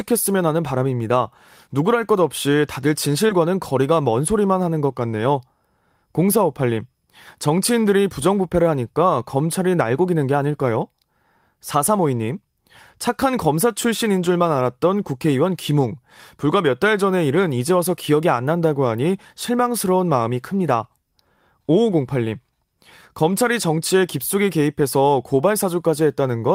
정직했으면 하는 바람입니다. 누구랄 것 없이 다들 진실과는 거리가 먼 소리만 하는 것 같네요. 0458님, 정치인들이 부정부패를 하니까 검찰이 날고기는 게 아닐까요? 4352님, 착한 검사 출신인 줄만 알았던 국회의원 김웅. 불과 몇 달 전의 일은 이제 와서 기억이 안 난다고 하니 실망스러운 마음이 큽니다. 5508님, 검찰이 정치에 깊숙이 개입해서 고발 사주까지 했다는 건